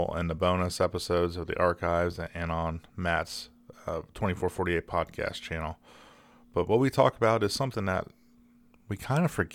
in the bonus episodes of the archives and on Matt's uh, 2448 podcast channel. But what we talk about is something that we kind of forget